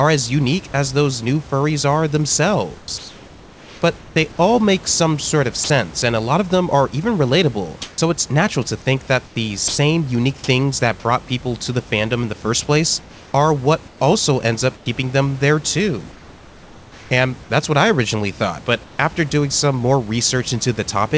are as unique as those new furries are themselves. But they all make some sort of sense, and a lot of them are even relatable, so it's natural to think that the same unique things that brought people to the fandom in the first place are what also ends up keeping them there too. And that's what I originally thought. But after doing some more research into the topic,